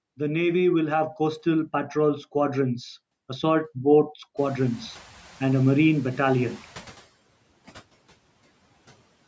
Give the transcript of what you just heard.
The navy will have coastal patrol squadrons, assault boat squadrons and a marine battalion.